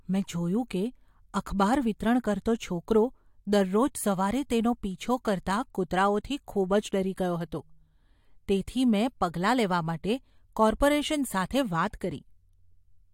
મેં જોયું કે અખબાર વિતરણ કરતો છોકરો દરરોજ સવારે તેનો પીછો કરતા કૂતરાઓથી ખૂબ જ ડરી ગયો હતો. તેથી, મેં પગલાં લેવા માટે કોર્પોરેશન સાથે વાત કરી.